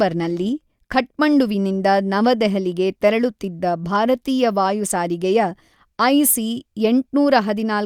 ನಲ್ಲಿ ಕಠ್ಮಂಡುವಿನಿಂದ ನವದೆಹಲಿಗೆ ತೆರಳುತ್ತಿದ್ದ ಭಾರತೀಯ ವಾಯುಸಾರಿಗೆಯ ಐಸಿ ಎಂಟುನೂರ ಹದಿನಾಲ್ಕು